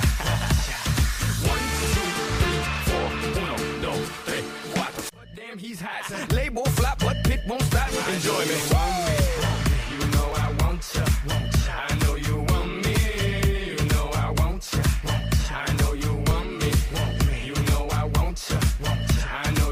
ya. One, two, three, four. Uno, dos, tres, cuatro. damn, he's hot. Label but won't stop. Enjoy me.